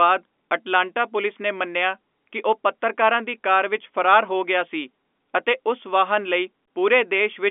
ਬਾਅਦ Atlanta police ਨੇ ਮੰਨਿਆ ਕਿ ਉਹ ਪੱਤਰਕਾਰਾਂ ਦੀ ਕਾਰ ਵਿੱਚ ਫਰਾਰ ਹੋ ਗਿਆ ਸੀ ਅਤੇ ਉਸ ਵਾਹਨ ਲਈ ਪੂਰੇ ਦੇਸ਼ ਵਿੱਚ